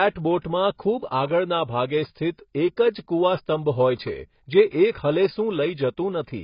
કેટબોટમાં ખૂબ આગળના ભાગે સ્થિત એક જ કુવાસ્તંભ હોય છે જે એક હલેસું લઈ જતું નથી.